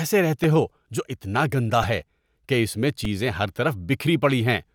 کیسے رہتے ہو جو اتنا گندہ ہے کہ اس میں چیزیں ہر طرف بکھری پڑی ہیں؟